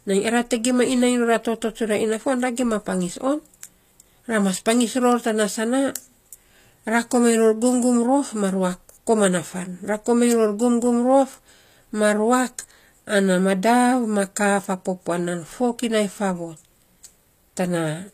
Nainy ara te gima iinain ror a toto tsura ina fuan, ra gima pangis on ra mas pangis ror tanasa, na ra komainy ror gumgum rof ma ruak koman na fan. Ra komainy ror gumgum rof ma ruak ana maolaav ma ka fa papuan fokinai favot. Tana